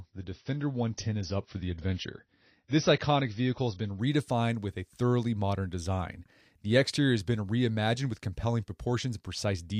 the Defender 110 is up for the adventure. This iconic vehicle has been redefined with a thoroughly modern design. The exterior has been reimagined with compelling proportions and precise